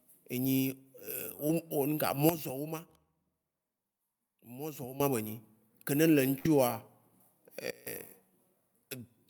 enyi mɔzɔ̃woma. Mɔzɔ̃woma be nyi ke ne ele ŋtsiwoa, ehi